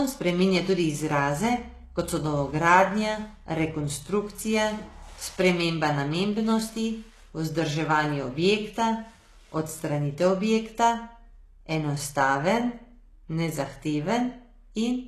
spreminja tudi izraze, kot so novogradnja, rekonstrukcija, sprememba namembnosti, vzdrževanje objekta, odstranitev objekta, enostaven, nezahteven in